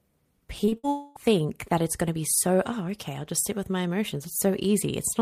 people think that it's going to be so, oh, okay, I'll just sit with my emotions. It's so easy. It's